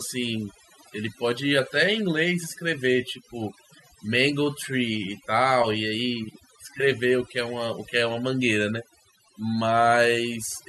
assim, ele pode até em inglês escrever, tipo, mango tree e tal, e aí escrever o que é uma, o que é uma mangueira, né? Mas